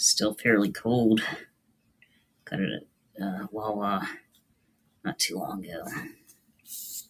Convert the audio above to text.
still fairly cold. Got it at uh, Wawa not too long ago.